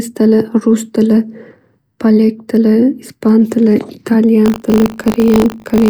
tili, rus tili, polak tili, ispan tili, italyan tili, korean- koreys